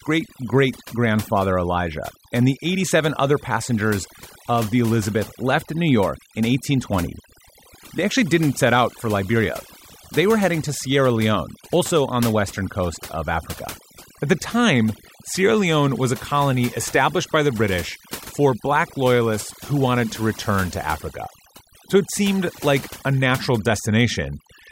great great grandfather Elijah and the 87 other passengers of the Elizabeth left New York in 1820, they actually didn't set out for Liberia. They were heading to Sierra Leone, also on the western coast of Africa. At the time, Sierra Leone was a colony established by the British for black loyalists who wanted to return to Africa. So it seemed like a natural destination